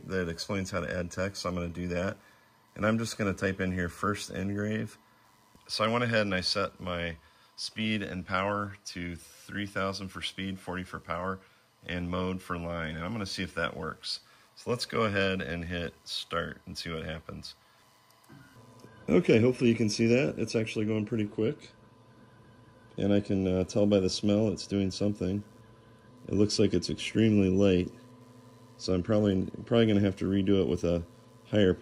that explains how to add text, so I'm going to do that. And I'm just going to type in here first engrave. So I went ahead and I set my speed and power to 3000 for speed, 40 for power and mode for line. And I'm going to see if that works. So let's go ahead and hit start and see what happens. Okay, hopefully you can see that. It's actually going pretty quick. And I can uh, tell by the smell it's doing something. It looks like it's extremely light. So I'm probably probably going to have to redo it with a higher